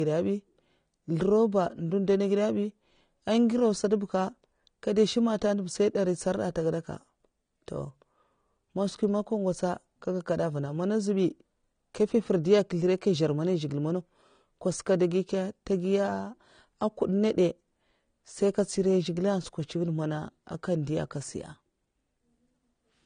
ndè'gida'bi nzlraw ndun dènagèd bi ngrèwa sata ba nkè kada nsèma ntè nta ba sai ndari ntsèrad ntèy gèdaka toh man skwi man ngè ngwots kada ga kèda anvuna mana azbay kada mfèymfèr dè akizlèd nkè zhyèr man zhigilè manakw. nkwas ngè dègi nka? Ntè gi ya nkudi nènga ndè? Sai nka ntsirai zhigilè antsuka nvivèd man nga ndiuya èhn nka siya.